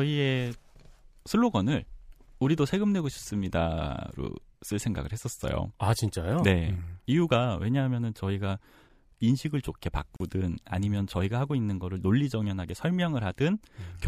저희의 슬로건을 우리도 세금 내고 싶습니다로 쓸 생각을 했었어요. 아 진짜요? 네. 음. 이유가 왜냐하면은 저희가 인식을 좋게 바꾸든 아니면 저희가 하고 있는 거를 논리정연하게 설명을 하든 음.